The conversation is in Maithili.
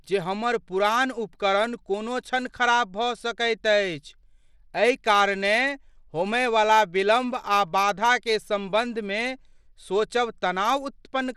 जे हमर पुरान उपकरण कोनो क्षण खराब भऽ सकैत अछि। एहि कारणेँ होमयवला विलम्ब आ बाधा के सम्बन्धमे सोचब तनाव उत्पन्न